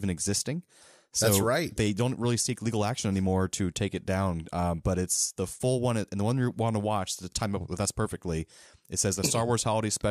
even existing. So That's right. They don't really seek legal action anymore to take it down. Um, but it's the full one, and the one you want to watch to time up with us perfectly. It says the Star Wars Holiday Special